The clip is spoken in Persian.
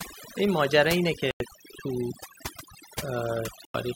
این ماجرا اینه که تو تاریخ